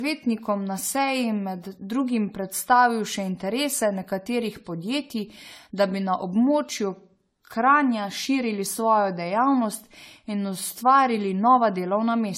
svetnikom na seji med drugim predstavil še interese nekaterih podjetij, da bi na območju Kranja širili svojo dejavnost in ustvarili nova delovna